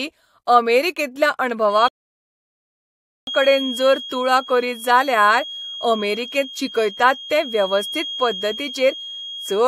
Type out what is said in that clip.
अमेरिकेंतल्या अणभवाकडेन जर तुळा करीत जाल्यार अमेरिकेंत शिकयतात ते वेवस्थीत पद्दतीचेर चड